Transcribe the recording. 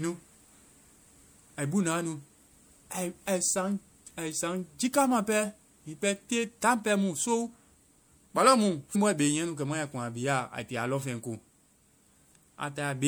nu. Ai buŋ na wa nu. Ai-a- saŋ-ai saŋ gika ma pɛ. Hiŋi pɛ te taŋ pɛ mu. Soou! Kpaŋ lɔɔ mu feŋ bɔ ai be hɛŋ nu kɛmu a kuŋ a bia, ai ti a lɔŋfeŋ ko. A taae a be